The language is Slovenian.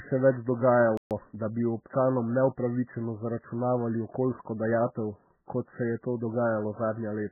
se več dogajalo, da bi občanom neupravičeno zaračunavali okoljsko dajatev, kot se je to dogajalo zadnja